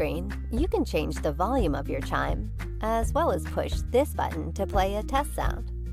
screen, you can change the volume of your chime, as well as push this button to play a test sound.